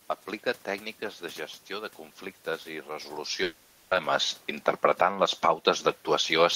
Aplica tècniques de gestió de conflictes i resolució problemes, interpretant les pautes d'actuació